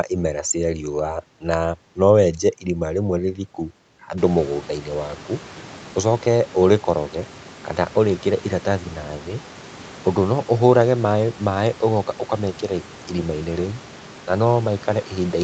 imera cia riũa na no wenje irima rĩmwe rĩriku, handũ mũgũnda-inĩ waku ũcoke ũrĩkoroge, kana ũrĩkĩre ĩratathi nathĩ, ũndũ no ũhũrage maaĩ, ũgoka ũkamekera irimainĩ rĩu na no maikare ihinda